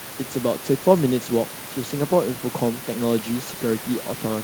it's about four minutes walk to Singapore Infocomm Technology Security Authority